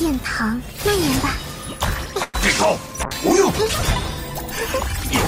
殿堂，蔓延吧。这招无用，有